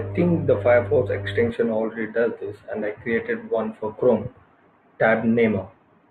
think the Firefox extension already does this, and I created one for Chrome, Tab Namer.